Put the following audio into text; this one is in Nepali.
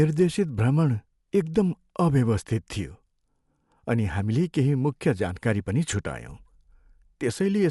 निर्देशित भ्रमण एकदम अव्यवस्थित थियो अनि हामीले केही मुख्य जानकारी पनि छुटायौँ त्यसैले